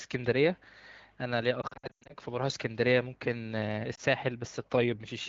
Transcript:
اسكندريه انا ليا اخ قاعد هناك فبروح اسكندريه ممكن آه، الساحل بس الطيب مش